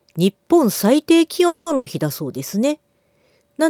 日本最低気温の日だそうですね。な